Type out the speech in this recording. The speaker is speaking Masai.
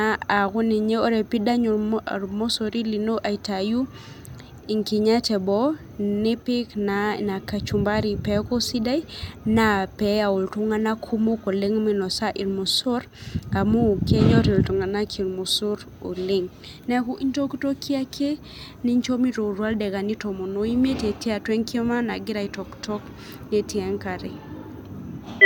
aaku ninye ore pidany olmosori lino aitayu inkinyat eboo nipik naa ina kachumbari peeku sidai naa peeyau iltunganak kumok oleng' minosa ilmosor, amu kenyorr iltunganak ilmosor oleng'. Neeku intokitotokie ake ninjo mitootua ildaikani tomon oimiet etii atua enkima nagira aitoktok etii enkare.